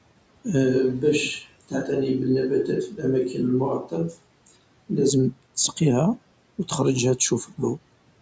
باش تعتني بالنباتات في الأماكن المغطاة لازم تسقيها و تخرجها تشوف الضوء.